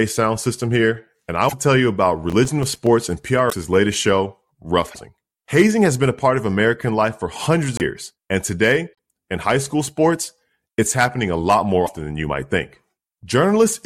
Sound System here, and I to tell you about Religion of Sports and PRX's latest show, Roughhousing. Hazing has been a part of American life for hundreds years, and today, in high school sports, it's happening a lot more often than you might think. Journalist